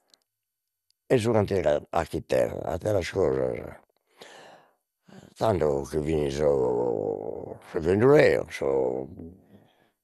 e su cantidu a chiterra atteras cosas, tando che fin sos venduleos, sos